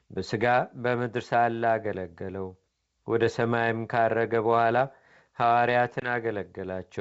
በሥጋ በምድር ሳለ አገለገለው። ወደ ሰማይም ካረገ በኋላ ሐዋርያትን አገለገላቸው።